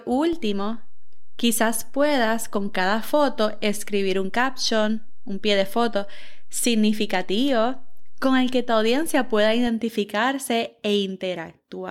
último, quizás puedas con cada foto escribir un caption, un pie de foto significativo con el que tu audiencia pueda identificarse e interactuar.